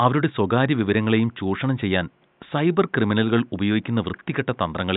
അവരുടെ സ്വകാര്യ വിവരങ്ങളെയും ചൂഷണം ചെയ്യാൻ സൈബർ ക്രിമിനലുകൾ ഉപയോഗിക്കുന്ന വൃത്തികെട്ട തന്ത്രങ്ങളിൽ